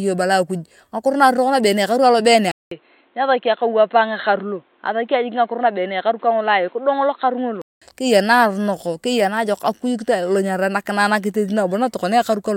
yong ibala akuj ngakiro nabeen ekaru alobeen eeee nyathaki ayong kewapa ekaru loooo athaki ayong jik ngakiro nguna kidongo lokaru ngolo kea naaronok keya naajokak akuj kitolunyarae teni nabo natokona ekaru